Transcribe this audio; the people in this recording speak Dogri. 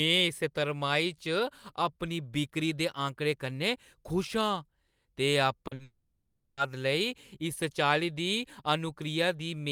में इस तरमाही च अपनी बिक्करी दे आंकड़ें कन्नै खुश आं ते अपने उत्पाद लेई इस चाल्ली दी अनुक्रिया दी